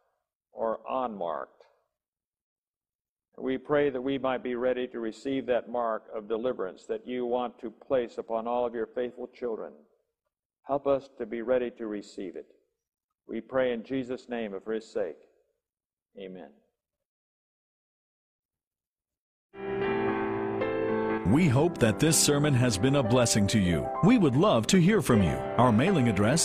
or unmarked. We pray that we might be ready to receive that mark of deliverance that you want to place upon all of your faithful children. Help us to be ready to receive it. We pray in Jesus' name and for his sake. Amen. We hope that this sermon has been a blessing to you. We would love to hear from you. Our mailing address